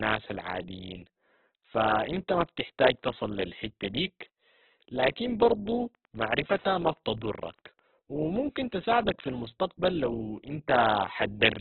ناس العاديين، فا انت ما بتحتاج تصل الحتى ديك، لكن برضو معرفتها م بتضرك و ممكن تساعدك في المستقبل لو انت حتدرس